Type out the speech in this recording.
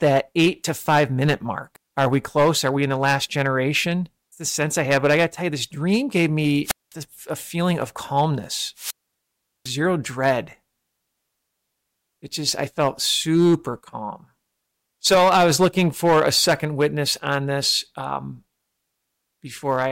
that eight to five minute mark. Are we close? Are we in the last generation? It's the sense I have. But I got to tell you, this dream gave me just a feeling of calmness. zero dread. It just, I felt super calm. So I was looking for a second witness on this um, before I